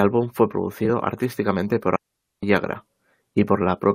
álbum, fue producido artísticamente por Villagra y por la propia